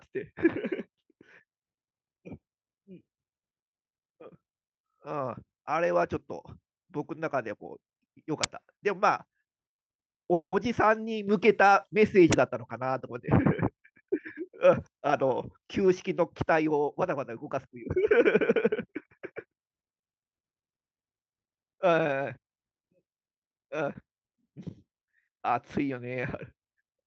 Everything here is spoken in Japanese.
つって。うん、あれはちょっと僕の中でこう良かった。でもまあ、おじさんに向けたメッセージだったのかなと思って あの、旧式の機体をわざわざ動かすという。うんうん熱いよね